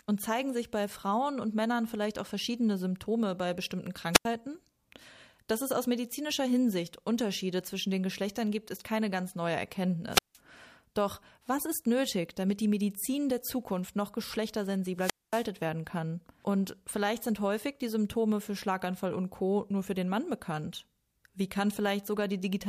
Und zeigen sich bei Frauen und Männern vielleicht auch verschiedene Symptome bei bestimmten Krankheiten? Dass es aus medizinischer Hinsicht Unterschiede zwischen den Geschlechtern gibt, ist keine ganz neue Erkenntnis. Doch was ist nötig, damit die Medizin der Zukunft noch geschlechtersensibler werden kann? Und vielleicht sind häufig die Symptome für Schlaganfall und Co. nur für den Mann bekannt. Wie kann vielleicht sogar die